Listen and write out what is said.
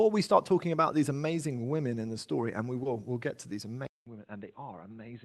we start talking about these amazing women in the story, and we will, we'll get to these amazing women, and they are amazing